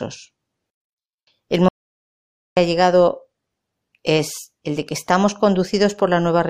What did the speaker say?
El ha llegado es el de que estamos conducidos por la nueva